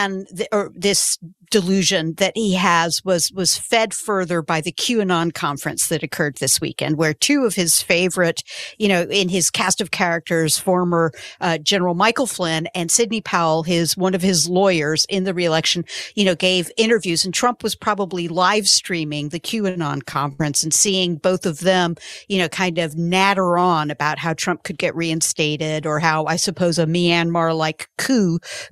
the, or this delusion that he has was was fed further by the QAnon conference that occurred this weekend, where two of his favorite, you know, in his cast of characters, former uh, General Michael Flynn and Sidney Powell, his one of his lawyers in the reelection, you know, gave interviews, and Trump was probably live streaming the QAnon conference and seeing both of them, you know, kind of natter on about how Trump could get reinstated or how I suppose a Myanmar like coup